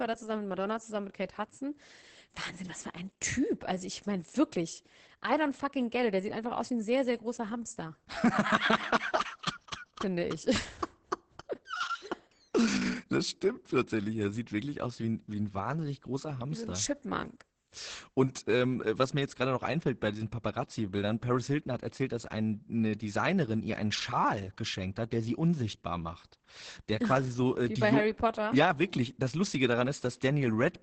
war da zusammen, mit Madonna zusammen, mit Kate Hudson. Wahnsinn, was für ein Typ. Also ich meine wirklich. I don't fucking get it. Der sieht einfach aus wie ein sehr, sehr großer Hamster. Finde ich. Das stimmt tatsächlich. Er sieht wirklich aus wie ein, wie ein wahnsinnig großer Hamster. Wie so ein Chipmunk. Und ähm, was mir jetzt gerade noch einfällt bei diesen Paparazzi-Bildern, Paris Hilton hat erzählt, dass eine Designerin ihr einen Schal geschenkt hat, der sie unsichtbar macht. Der quasi so äh, Wie die bei Harry Potter. Ja, wirklich. Das Lustige daran ist, dass Daniel